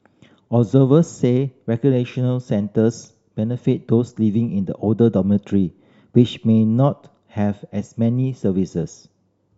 observers said recreational centres benefit those living in the older dormitory which may not have as many services